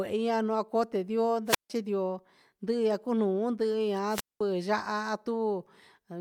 anu cote ian ndio cachi ndioo ndihi cuu noo andvɨ yaha a tu